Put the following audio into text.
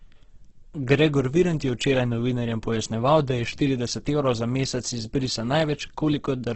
Gregor Virant je včeraj novinarjem pojasnjeval, da je štirideset evrov za mesec izbrisa največ, kolikor